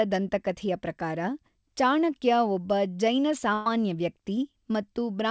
ದಂತಕಥೆಯ ಪ್ರಕಾರ, ಚಾಣಕ್ಯ ಒಬ್ಬ ಜೈನ ಸಾಮಾನ್ಯ ವ್ಯಕ್ತಿ ಮತ್ತು